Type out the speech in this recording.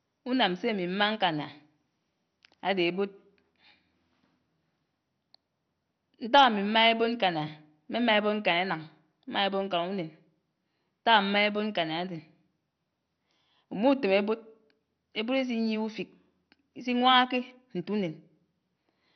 Unam sé ámi mmá ñkana adé ebod, ñtaák ami mmañá ebod ñkana, mme mmá ebod ñkan enañ, mmá ebod ñkan unèn, ñták amañá ebod ñkaná adé, umutém ebod, ebod is'íyieñe ufik, ísi ñwañaké nt'unen.